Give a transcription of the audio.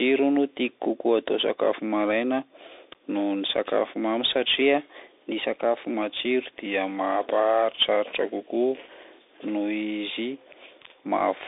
no tiako kokoa atao sakafo maraina noho ny sakafo mamy satria ny sakafo matsiro dia mampaharitraritra kokoa noho izy